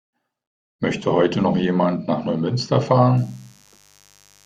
Möchte heute noch jemand nach Neumünster fahren?